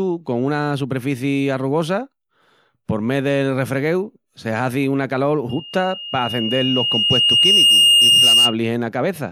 con una superficii arrugosa, por mé del refregueu se hazi una calol justa pa acendel los compuestus químicus inflamablis ena cabeça,